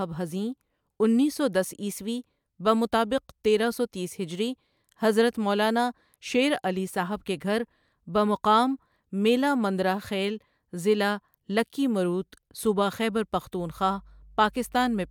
حزیںؔ انیس سو دس عیسوی بمطابق تیرہ سو تیس ہجری حضرت مولانا شیر علی صاحب کے گھر بقام میلہ مندرہ خیل ضلع لکی مروت، صوبہ خیبر پختونخوا، پاکستان مین